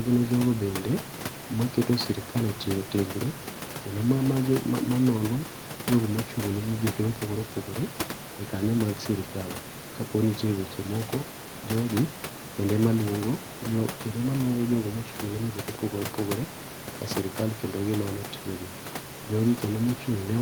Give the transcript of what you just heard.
gin jogo bende maketo sirkal tie e tengre kendo ma majo manono jogo mochung ne migepe mopogore opogore e kanyo mar sirkal. Kaponi nitie weche moko, jogi kendo emaluongo, kendo emaluongo jo jogo mochung' ne migepe mopogore opogore ka sirkal kendo gi nono tijegi. Jogi kendo ema ochung'ne